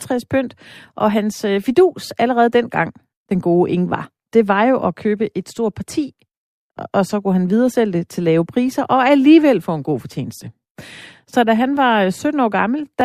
juletræspynt, og hans øh, fidus allerede dengang, den gode Ingvar, det var jo at købe et stort parti, og så kunne han videre sælge det til lave priser, og alligevel få en god fortjeneste. Så da han var 17 øh, år gammel,